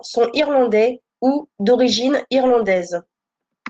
sont irlandais ou d'origines irlandaises.